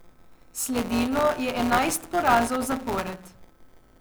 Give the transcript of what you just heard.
Sledilo je enajst porazov zapored.